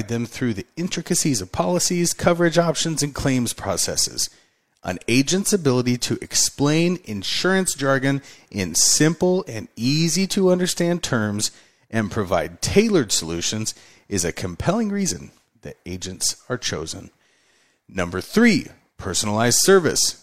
them through the intricacies of policies, coverage options, and claims processes. An agent's ability to explain insurance jargon in simple and easy to understand terms and provide tailored solutions is a compelling reason that agents are chosen. Number three, Personalized service.